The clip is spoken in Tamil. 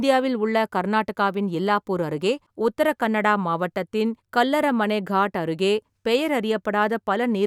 இந்தியாவில் உள்ள கர்நாடகாவின் எல்லாப்பூர் அருகே, உத்தர கன்னடா மாவட்டத்தின் கல்லரமனெ காட் அருகே பெயர் அறியப்படாத பல